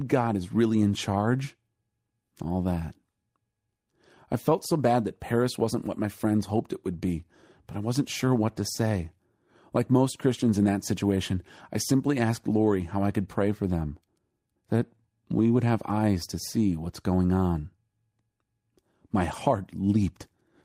God is really in charge, all that. I felt so bad that Paris wasn't what my friends hoped it would be, but I wasn't sure what to say. Like most Christians in that situation, I simply asked Lori how I could pray for them, that we would have eyes to see what's going on. My heart leaped.